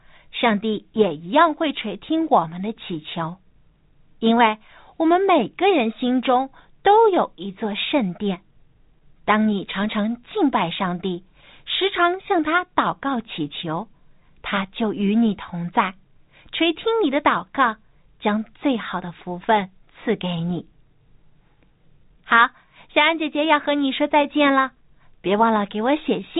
上帝也一样会垂听我们的祈求，因为我们每个人心中都有一座圣殿。当你常常敬拜上帝，时常向他祷告祈求，他就与你同在，垂听你的祷告，将最好的福分赐给你。好，小安姐姐要和你说再见了。别忘了给我写信，